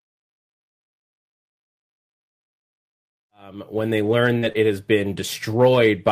like as a god be as like a god being. Um, when they learn that it has been destroyed